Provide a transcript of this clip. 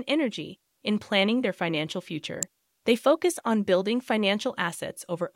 energy in planning their financial future. They focus on building financial assets over